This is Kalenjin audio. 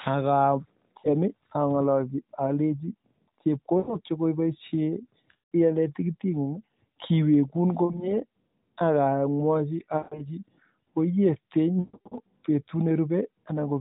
akatiem angololchii alachi chepkondok kuuk kiwekun akatach